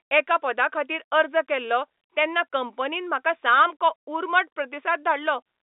एका पदाखातीर अर्ज केल्लो तेन्ना कंपनीन म्हाका सामको उर्मट प्रतिसाद धाडलो